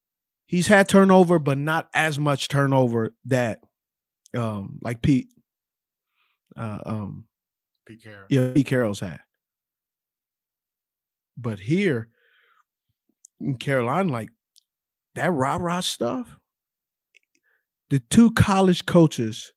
He's had turnover, but not as much turnover that, um, like Pete, uh, um, Pete Carroll. Yeah, Pete Carroll's had. But here in Carolina, like that rah rah stuff, the two college coaches